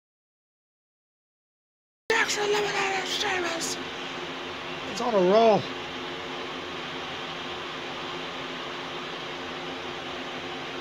Jackson loving that Sheamus. It's on a roll.